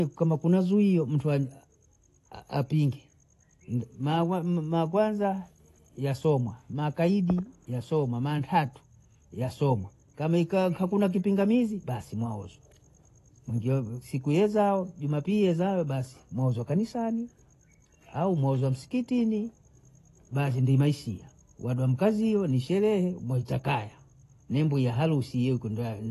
kwamba kuna zuio mtu ananii apinge, na maya kwanza yasomwa, maya kaidi yasomwa maya ntantu yasomwa, kama ikiwa hakuna kipingamizi basi mwaozwa, mwingie si- siku yezao jumapiyi yezao basi mwazo kanisani au mwazo msikitini basi ndo naishia, wado mkaziwe ni sherehe mwaita kaya, ni mbuya ya harusi hiye kwenda